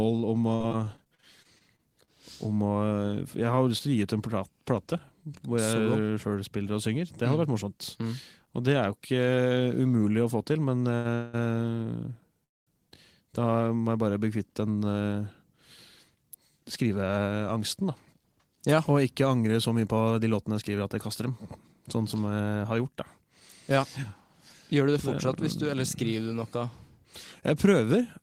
mål om å, om å Jeg har jo lyst til å gi ut en plate hvor jeg sjøl spiller og synger. Det hadde mm. vært morsomt. Mm. Og det er jo ikke eh, umulig å få til, men eh, da må jeg bare bli kvitt den eh, skriveangsten, da. Ja. Og ikke angre så mye på de låtene jeg skriver at jeg kaster dem. Sånn som jeg har gjort, da. Ja. Gjør du det fortsatt, hvis du, eller skriver du noe? Jeg prøver.